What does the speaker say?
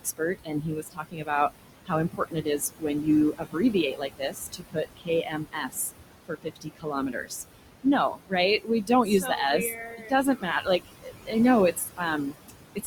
expert, and he was talking about how important it is when you abbreviate like this to put KMS for 50 kilometers. No, right? We don't use so the S. Weird. It doesn't matter. Like, I know it's, um, it's